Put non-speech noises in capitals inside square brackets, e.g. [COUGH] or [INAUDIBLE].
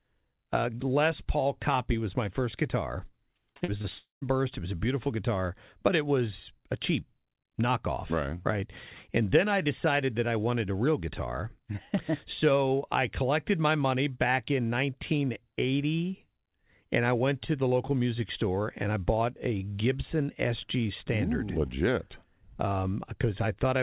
uh, Les Paul Copy was my first guitar. It was a sunburst. It was a beautiful guitar, but it was a cheap knockoff. Right. Right. And then I decided that I wanted a real guitar. [LAUGHS] so I collected my money back in 1980 and I went to the local music store and I bought a Gibson SG Standard. Ooh, legit. Because um, I thought I